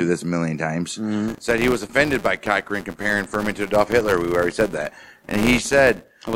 through this a million times, mm-hmm. said he was offended by Cochran comparing Fuhrman to Adolf Hitler. We already said that. And he said Well,